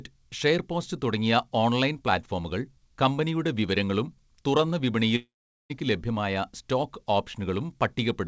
SharePost തുടങ്ങിയ online പ്ലാറ്റ്ഫോമുകൾ കമ്പനിയുടെ വിവരങ്ങളും തുറന്ന വിപണിയിൽ വിൽപ്പനയ്ക്ക് ലഭ്യമായ സ്റ്റോക്ക് ഓപ്ഷനുകളും പട്ടികപ്പെടുത്തുന്നു.